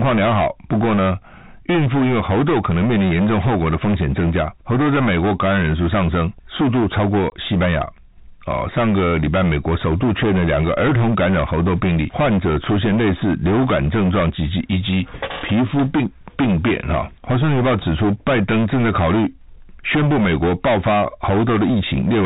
况良好。不过呢，孕妇因为猴痘可能面临严重后果的风险增加。猴痘在美国感染人数上升速度超过西班牙。哦，上个礼拜美国首度确认两个儿童感染猴痘病例，患者出现类似流感症状及及以及皮肤病病变。哈，华盛顿邮报指出，拜登正在考虑。宣布美国爆发猴痘的疫情列